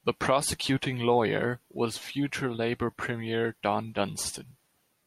The prosecuting lawyer was future Labor premier Don Dunstan.